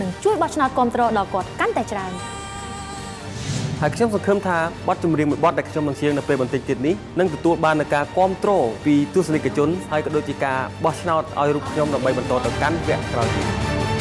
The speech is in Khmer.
នឹងជួយបោះឆ្នោតគ្រប់គ្រងដល់គាត់កាន់តែច្រើនហើយខ្ញុំសង្ឃឹមថាបទចម្រៀងមួយបទដែលខ្ញុំនឹងច្រៀងនៅពេលបន្តិចទៀតនេះនឹងទទួលបាននូវការគាំទ្រពីទស្សនិកជនហើយក៏ដូចជាការបោះឆ្នោតឲ្យរូបខ្ញុំដើម្បីបន្តទៅកាន់វគ្គក្រោយទៀត